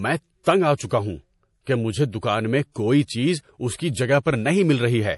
میں تنگ آ چکا ہوں کہ مجھے دکان میں کوئی چیز اس کی جگہ پر نہیں مل رہی ہے۔